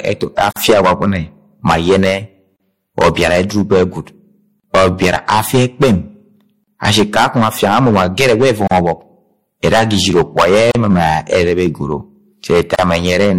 ẹrẹ awa afia Agwagune ma ayẹnẹ ọbiara ẹdudu be gwud, ọbiara afia ẹkpẹm ashi kakọng afianga mo ma gẹrẹk wẹ ẹvọngọ ọbọk ena ga ishiri ukpuga yẹ ema ma ẹrẹrẹbẹ egoro je ẹtama ẹnyi yẹ ẹrẹ yẹnẹ